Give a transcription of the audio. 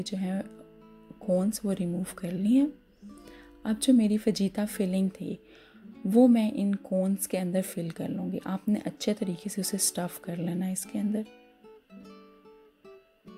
जो है कोन्स वो रिमूव कर ली हैं अब जो मेरी फजीता फिलिंग थी वो मैं इन कोन्स के अंदर फिल कर लूँगी आपने अच्छे तरीके से उसे स्टफ़ कर लेना इसके अंदर